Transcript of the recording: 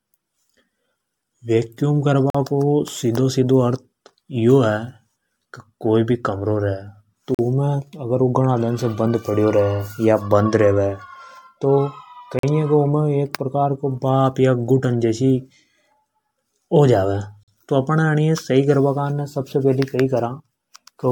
वैक्यूम करबा को सीदो सीदो अर्थ यो है की कोई भी कमरो रे अगर वु घणा दन से बंद पड्यो रे तो उमे घुटन जसि हो जावे। तो अणी सही करबा कानने अपण सबसे पेलि कई करा की